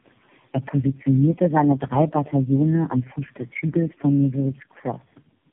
Er positionierte seine drei Bataillone am Fuße des Hügels von Neville’s Cross.